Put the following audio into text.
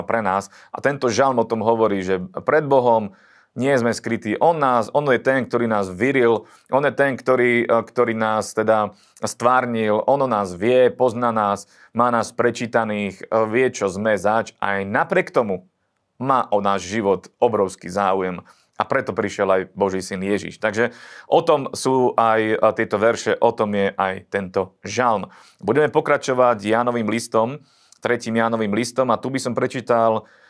pre nás. A tento žalm o tom hovorí, že pred Bohom nie sme skrytí. On, nás, on je ten, ktorý nás vyril, on je ten, ktorý, eh, ktorý nás teda stvárnil, on o nás vie, pozná nás, má nás prečítaných, eh, vie, čo sme zač. Aj napriek tomu má o náš život obrovský záujem a preto prišiel aj Boží syn Ježiš. Takže o tom sú aj tieto verše, o tom je aj tento žalm. Budeme pokračovať Jánovým listom, tretím Jánovým listom a tu by som prečítal